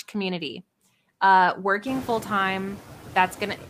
community. Uh, working full time, that's going to,